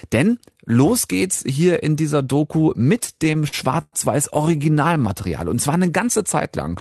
Denn los geht's hier in dieser Doku mit dem schwarz-weiß Originalmaterial. Und zwar eine ganze Zeit lang.